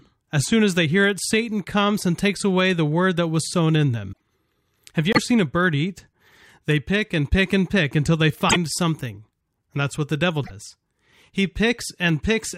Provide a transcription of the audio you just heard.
As soon as they hear it, Satan comes and takes away the word that was sown in them. Have you seen a bird eat? They pick and pick and pick until they find something. And that's what the devil does. He picks and picks